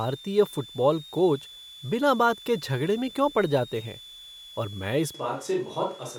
भारतीय football coach बिना बात के झगड़े में क्यों पड़ जाते हैं और मैं इस बात से बहुत